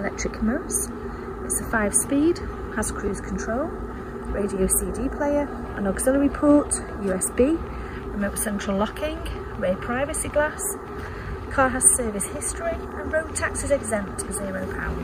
electric mirrors. It's a 5 speed, has cruise control, radio CD player, an auxiliary port, USB, remote central locking, rear privacy glass, car has service history and road tax is exempt for zero pounds.